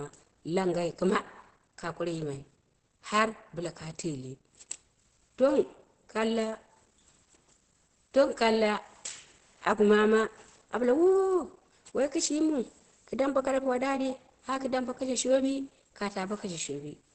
kɨma ka koro yimai, har bɨla ka teele. Tong kal tong kalla aka mama, a ɓan wuuu, woi kɨshimɨu kɨ dam bo kaɗe puwa ɗaɗii, ki da bo kashe shooɓi, ka tee bo kashe shooɓi,